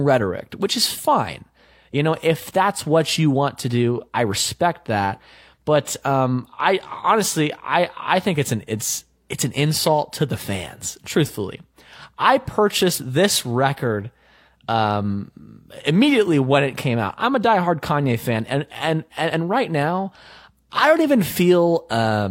rhetoric, which is fine. You know, if that's what you want to do, I respect that. But um, I honestly, I I think it's an it's it's an insult to the fans. Truthfully, I purchased this record um, immediately when it came out. I'm a diehard Kanye fan, and and and, and right now, I don't even feel um,